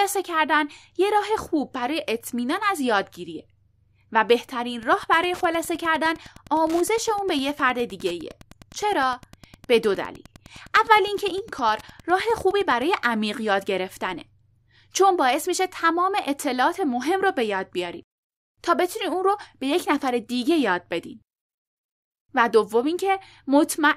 خلاصه کردن یه راه خوب برای اطمینان از یادگیریه و بهترین راه برای خلاصه کردن آموزش اون به یه فرد دیگه چرا؟ به دو دلیل. اول اینکه این کار راه خوبی برای عمیق یاد گرفتنه. چون باعث میشه تمام اطلاعات مهم رو به یاد بیارید تا بتونی اون رو به یک نفر دیگه یاد بدین. و دوم اینکه مطمئن